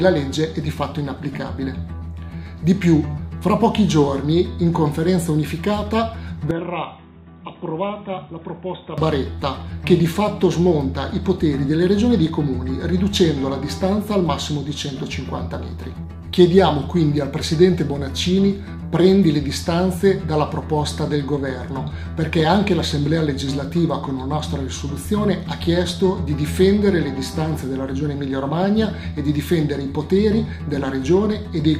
la legge è di fatto inapplicabile. Di più, fra pochi giorni in conferenza unificata verrà approvata la proposta Baretta che di fatto smonta i poteri delle regioni e dei comuni riducendo la distanza al massimo di 150 metri. Chiediamo quindi al Presidente Bonaccini prendi le distanze dalla proposta del governo, perché anche l'Assemblea legislativa con una nostra risoluzione ha chiesto di difendere le distanze della Regione Emilia-Romagna e di difendere i poteri della Regione e dei